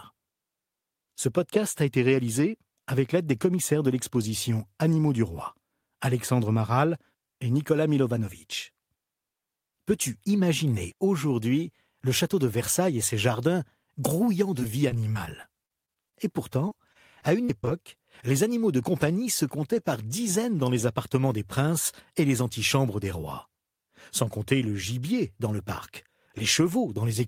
Ce podcast a été réalisé avec l'aide des commissaires de l'exposition Animaux du Roi, Alexandre Maral et Nicolas Milovanovic. Peux-tu imaginer aujourd'hui le château de Versailles et ses jardins grouillants de vie animale Et pourtant, à une époque, les animaux de compagnie se comptaient par dizaines dans les appartements des princes et les antichambres des rois. Sans compter le gibier dans le parc, les chevaux dans les